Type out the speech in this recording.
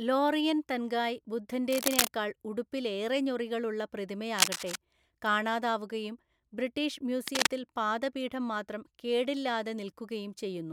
Laurin Tangai ബുദ്ധൻ്റെതിനേക്കാൾ ഉടുപ്പിൽ ഏറെ ഞൊറികളുള്ള പ്രതിമയാകട്ടെ കാണാതാവുകയും ബ്രിട്ടീഷ് മ്യൂസിയത്തിൽ പാദപീഠം മാത്രം കേടില്ലാതെ നിൽക്കുകയും ചെയ്യുന്നു.